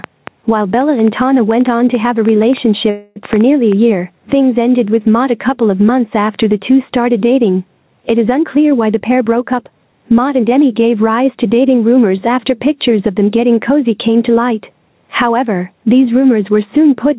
While Bella and Tana went on to have a relationship for nearly a year, things ended with Maud a couple of months after the two started dating. It is unclear why the pair broke up, Mod and Demi gave rise to dating rumors after pictures of them getting cozy came to light. However, these rumors were soon put